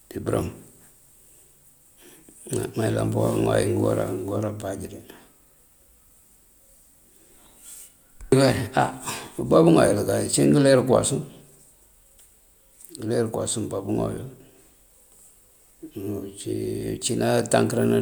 Ţí bërëm manyëlan pëŋooy ngëwoorá ngëwoorá páaj de we. Á pëba bëŋooy akaka cí ngëleer këwasu, ngëleer këwas këbá bëŋooy ucí nátankërën,